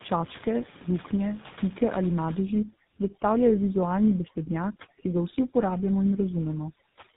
Čačke, luknje, pike ali madeži predstavljajo vizualni besednjak, ki ga vsi uporabljamo in razumemo.